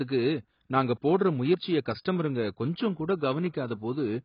நாங்க போடுற முயற்சிய கஸ்டமருங்க கொஞ்சம் கூட கவனிக்காத போது